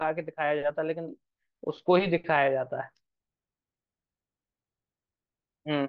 लगा के दिखाया जाता है लेकिन उसको ही दिखाया जाता है हम्म